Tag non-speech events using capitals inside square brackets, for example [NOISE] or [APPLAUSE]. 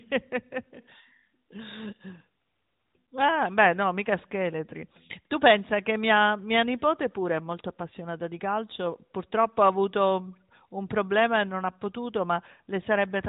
[LAUGHS] Ah, beh, no, mica scheletri. Tu pensa che mia, mia nipote pure è molto appassionata di calcio, purtroppo ha avuto un problema e non ha potuto, ma le sarebbe